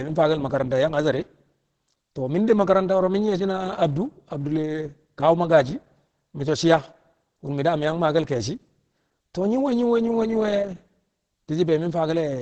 mi̱ faake̱l makaranta yang Azare to̱o̱ mi̱ de makaranta wo̱ro̱ mi̱ nyi̱ye̱ shi̱ na Abdu Abdul le̱ kawo Magaji mi̱ so̱ shi̱ yaa wo̱m mi̱ da mi̱ yang maa ke̱e̱shi̱ to̱o̱ nyi̱ we̱ nyi̱ we̱ nyi̱ we̱ nyi̱ we̱ di̱ shi̱ be mi̱ faake̱l le̱